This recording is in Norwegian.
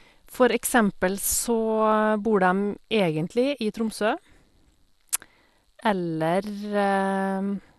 For eksempel så bor dem egentlig i Tromsø, eller